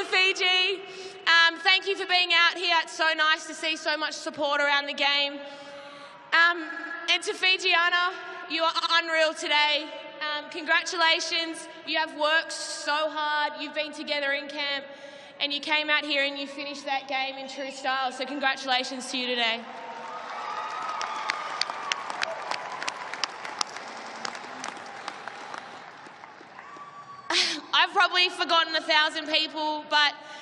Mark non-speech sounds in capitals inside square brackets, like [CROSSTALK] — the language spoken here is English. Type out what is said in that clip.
Fiji, um, thank you for being out here. It's so nice to see so much support around the game. Um, and to Fijiana, you are unreal today. Um, congratulations. You have worked so hard. You've been together in camp and you came out here and you finished that game in true style. So, congratulations to you today. [SIGHS] I've probably forgotten a thousand people, but